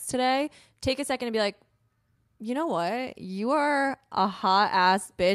today, take a second and be like, you know what? You are a hot ass bitch.